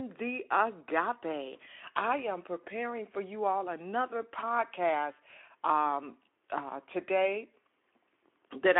the agape. I am preparing for you all another podcast um, uh, today that